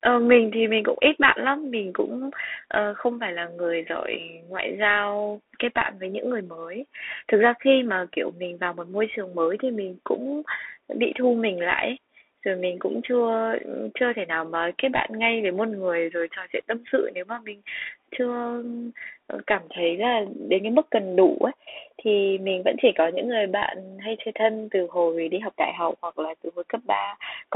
Ờ, mình thì mình cũng ít bạn lắm, mình cũng, ờ, không phải là người giỏi ngoại giao, kết bạn với những người mới. Thực ra khi mà, kiểu, mình vào một môi trường mới thì mình cũng bị thu mình lại ấy, rồi mình cũng chưa, chưa thể nào mà kết bạn ngay với một người rồi trò chuyện tâm sự nếu mà mình chưa, ờ, cảm thấy là đến cái mức cần đủ ấy. Thì mình vẫn chỉ có những người bạn hay chơi thân từ hồi đi học đại học hoặc là từ hồi cấp ba